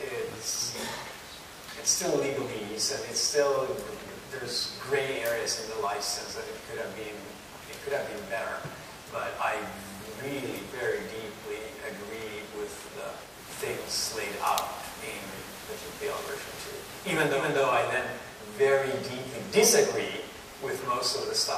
It's it's still legalese and it's still there's gray areas in the license that it could have been it could have been better. But I really very deeply agree with the things laid out in the GPL version two. Even though I then very deeply disagree with most of the stuff